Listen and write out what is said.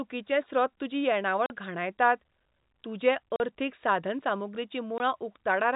चुकीचे स्रोत तुजी येणावळ घाणायतात? तुजे अर्थीक साधनसामुग्रीचीं मूळां उकताडार